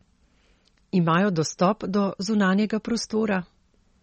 Imajo dostop do zunanjega prostora?